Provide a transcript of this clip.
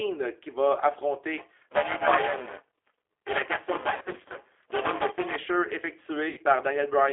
qui va affronter Daniel Bryan. Et la question bonus, le nombre de finishers effectués par Daniel